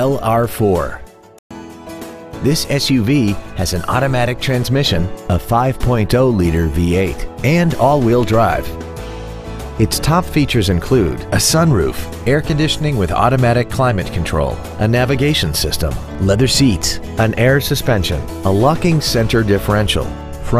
LR4. This SUV has an automatic transmission, a 5.0-liter V8, and all-wheel drive. Its top features include a sunroof, air conditioning with automatic climate control, a navigation system, leather seats, an air suspension, a locking center differential,